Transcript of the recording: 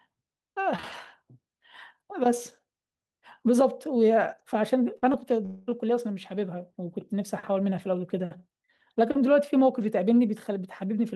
آه، بس بالظبط وهي- فعشان فانا كنت داخل الكليه اصلا مش حاببها وكنت نفسي احاول منها في الاول كده لكن دلوقتي في مواقف بتقابلني بتخل... بتحببني في